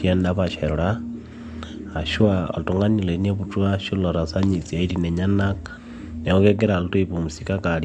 endapash airura ashua oltung'ani loineputua ashu lotaasa ninye isiaitin enyenak neeku kegira alotu aipumusika